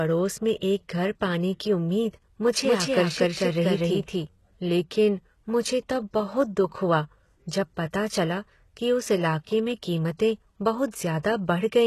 पड़ोस में एक घर पाने की उम्मीद मुझे आकर्षित कर रही थी, लेकिन मुझे तब बहुत दुख हुआ जब पता चला कि उस इलाके में कीमतें बहुत ज्यादा बढ़ गई